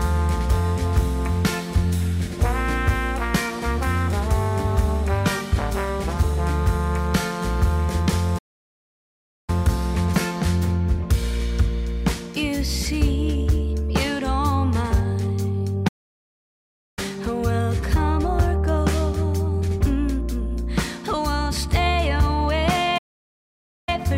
see